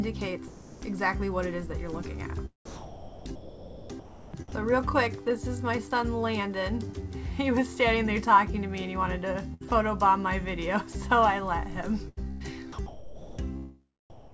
indicates exactly what it is that you're looking at. So real quick, this is my son Landon. He was standing there talking to me and he wanted to photobomb my video, so I let him.